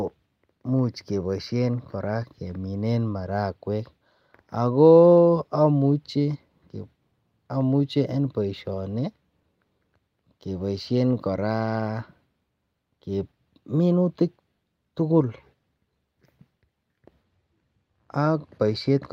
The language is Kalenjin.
agoimuch koboisien kora keminen marakwek. Ago amuche en boisioni keboisien kora enminutik tugul. Ak boisiet